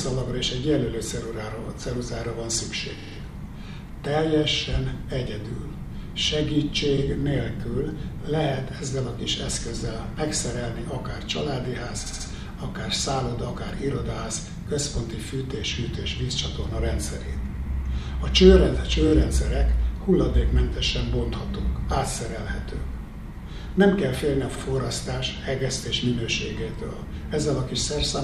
mérőszalagra és egy jelölő ceruzára van szükség. Teljesen egyedül, segítség nélkül lehet ezzel a kis eszközzel megszerelni akár családi ház, akár szálloda, akár irodaház, központi fűtés, hűtés, vízcsatorna rendszerét. A csőrendszerek hulladékmentesen bonthatók, átszerelhetők nem kell félni a forrasztás, hegesztés minőségétől. Ezzel a kis szerszámmal